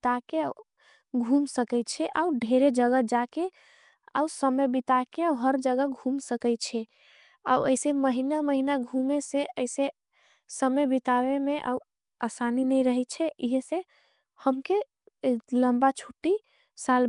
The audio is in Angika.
बिता। के घूम सकेच्छे आव धेरे जगा जाके आव समय बिता के। अव हर जगा घूम सकेच्छे आव ऐसे महिना महिना घूमे से ऐसे समय बितावे में आव असानी नहीं रही छे। हमके लंबा छुटी साल